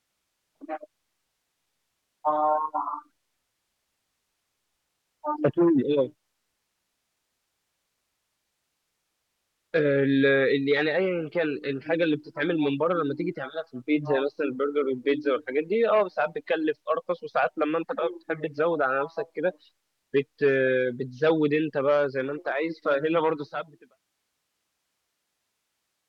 أكيد ال- اللي يعني ايا كان الحاجه اللي بتتعمل من بره لما تيجي تعملها في البيت زي مثلا البرجر والبيتزا والحاجات دي اه ساعات بتكلف ارخص وساعات لما انت بقى بتحب تزود على نفسك كده بت بتزود انت بقى زي ما انت عايز فهنا برضو ساعات بتبقى اغلى عادي من من